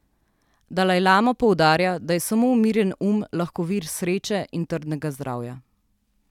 Dalajlama poudarja, da je samo umirjen um lahko vir sreče in trdnega zdravja.